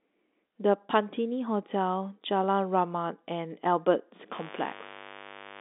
The Patina Hotel Jalan Rahmat and Albert Complex